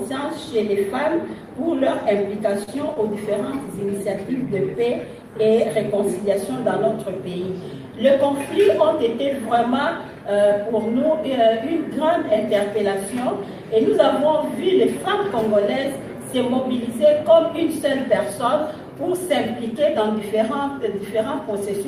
consciences chez les femmes pour leur implication aux différentes initiatives de paix et réconciliation dans notre pays. Les conflits ont été vraiment euh, pour nous euh, une grande interpellation et nous avons vu les femmes congolaises se mobiliser comme une seule personne pour s'impliquer dans différents, différents processus